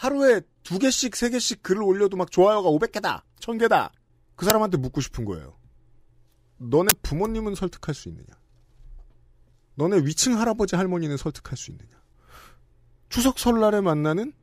하루에 두 개씩, 세 개씩 글을 올려도 막 좋아요가 500개다, 1000개다. 그 사람한테 묻고 싶은 거예요. 너네 부모님은 설득할 수 있느냐? 너네 위층 할아버지 할머니는 설득할 수 있느냐? 추석 설날에 만나는